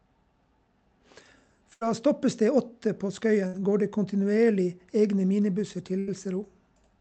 Fra stoppested 8 på Skøyen går det kontinuerlig egne minibusser til Elsero.